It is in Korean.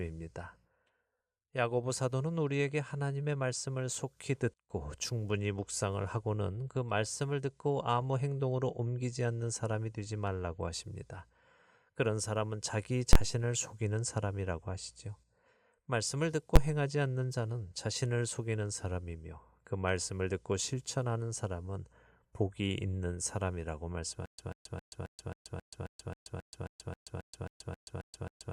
말씀입니다. 야고보 사도는 우리에게 하나님의 말씀을 속히 듣고 충분히 묵상을 하고는 그 말씀을 듣고 아무 행동으로 옮기지 않는 사람이 되지 말라고 하십니다. 그런 사람은 자기 자신을 속이는 사람이라고 하시죠. 말씀을 듣고 행하지 않는 자는 자신을 속이는 사람이며 그 말씀을 듣고 실천하는 사람은 복이 있는 사람이라고 말씀하십니다. 아이고